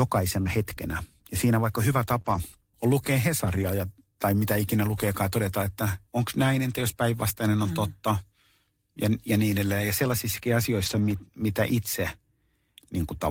jokaisena hetkenä. Ja siinä vaikka hyvä tapa on lukea Hesaria ja, tai mitä ikinä lukeekaan todeta, että onko näin, entä jos päinvastainen on mm. totta ja, ja niin edelleen. Ja sellaisissakin asioissa, mit, mitä itse niin kuin